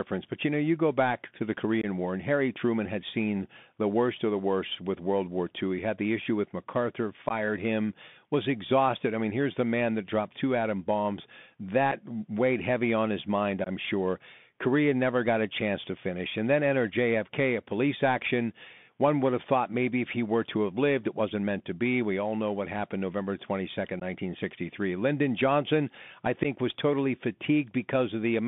difference, but you know, you go back to the Korean War, and Harry Truman had seen the worst of the worst with World War II. He had the issue with MacArthur, fired him, was exhausted. I mean, here's the man that dropped two atom bombs. That weighed heavy on his mind, I'm sure. Korea never got a chance to finish. And then enter JFK, a police action. One would have thought maybe if he were to have lived, it wasn't meant to be. We all know what happened November 22nd, 1963. Lyndon Johnson, I think, was totally fatigued because of the